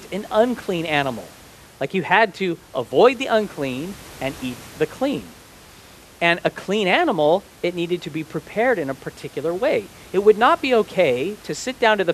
an unclean animal. Like you had to avoid the unclean and eat the clean. And a clean animal, it needed to be prepared in a particular way. It would not be okay to sit down to the